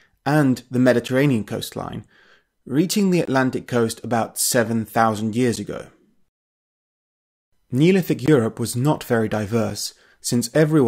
and the Mediterranean coastline, reaching the Atlantic coast about 7,000 years ago. Neolithic Europe was not very diverse, since everyone